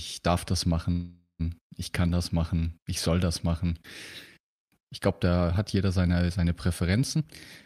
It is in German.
ich darf das machen, ich kann das machen, ich soll das machen. Ich glaube, da hat jeder seine, seine Präferenzen.